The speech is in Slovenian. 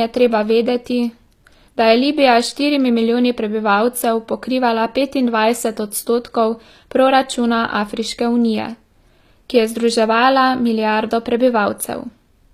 je treba vedeti, da je Libija s štirimi milijoni prebivalcev pokrivala petindvajset odstotkov proračuna Afriške unije, ki je združevala milijardo prebivalcev.